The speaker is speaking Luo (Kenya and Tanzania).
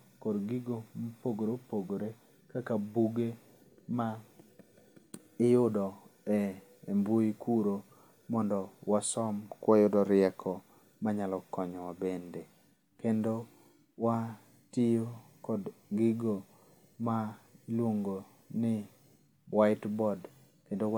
kod gigo mopogore opogore kaka buge ma iyudo e mbui kuro mondo wasom ka wayudo rieko manyalo konyo wa bende. Kendo watiyo kod gigo ma iluongo ni white board kendo